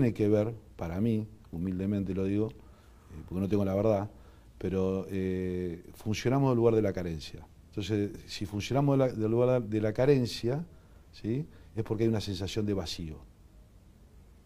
que ver, para mí, humildemente lo digo, porque no tengo la verdad, pero eh, funcionamos del lugar de la carencia. Entonces, si funcionamos del de lugar de la carencia, ¿sí? es porque hay una sensación de vacío.